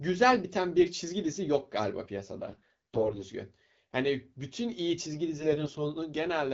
güzel biten bir çizgi dizi yok galiba piyasada. Doğru düzgün. Hani bütün iyi çizgi dizilerin sonu genelde